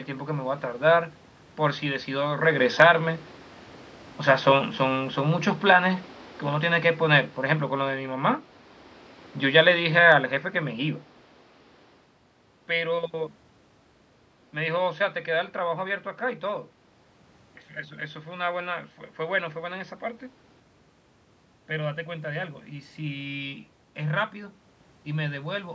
tiempo que me voy a tardar, por si decido regresarme. O sea, son, son, son muchos planes que uno tiene que poner. Por ejemplo, con lo de mi mamá, yo ya le dije al jefe que me iba, pero me dijo, o sea, te queda el trabajo abierto acá y todo. Eso, eso- eso fue una buena, fue, fue bueno, fue buena en esa parte, pero date cuenta de algo. Y si es rápido y me devuelvo,